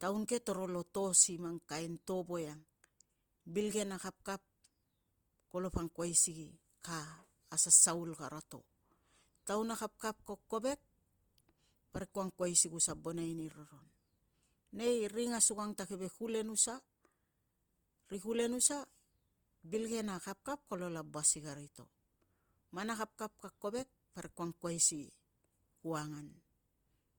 Taun ke toro lo to si mang kain to voiang bil ke na kapkap kolo po angkuai si ka asasaul kara to. Taun a kapkap ko kovek, parik kupa angkuai si ku sabonai ni roron. Nei ring asukang ta keve kulenusa, ri kulenusa bil ke na kapkap kolo laba si kari to, man a kapkap ka kovek, parik luai ku angkuai si ku angan.